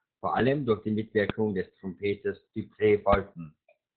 vor allem durch die Mitwirkung des Trompeters Dupree Bolton.